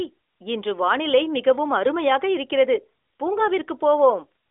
இன்று வானிலை மிகவும் அருமையாக இருக்கிறது. பூங்காவிற்குப் போவோம்."